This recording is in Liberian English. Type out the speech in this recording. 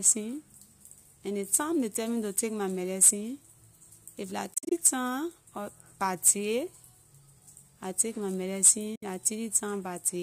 medicine and ley time ley tell me to take my medicine if la three time or by day I take my medicine la three time by day